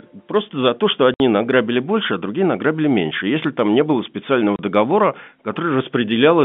просто за то, что одни награбили больше, а другие награбили меньше. Если там не было специального договора, который распределял